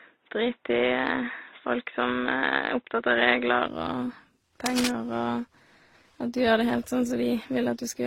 Drit i folk som er opptatt av regler og penger og at du gjør det helt sånn som de vil at du skal